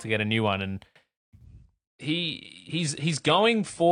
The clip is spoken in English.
to get a new one and he he's he's going for